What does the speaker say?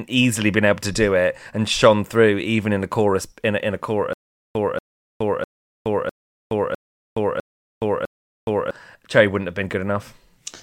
easily been able to do it and shone through even in a chorus in a, in a chorus Cherry wouldn't have been good enough.